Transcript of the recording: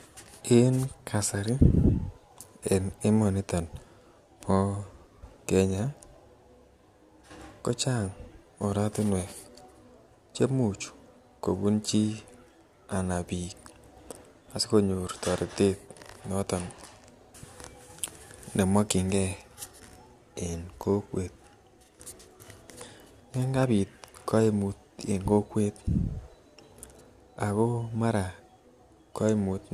En kasari en emoniton bo Kenya kochang oratuniek cheimuche kobun che anan bik asikonyor toretet noton nemakienge en kokwet. Yoon kabit kaimut en kokwet ih ako mara kaimut